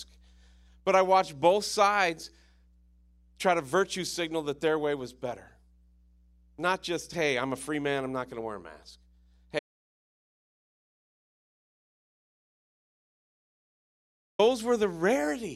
But I watched both sides try to virtue signal that their way was better. Not just, hey, I'm a free man, I'm not going to wear a mask. Hey, those were the rarity.